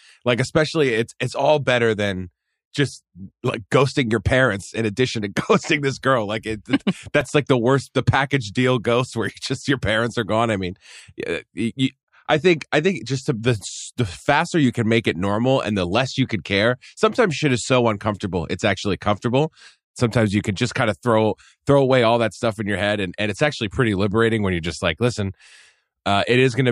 Like especially, it's it's all better than just like ghosting your parents in addition to ghosting this girl like it that's like the worst the package deal ghost where just your parents are gone i mean you, i think i think just the the faster you can make it normal and the less you could care sometimes shit is so uncomfortable it's actually comfortable sometimes you can just kind of throw throw away all that stuff in your head and and it's actually pretty liberating when you're just like listen uh, it is going to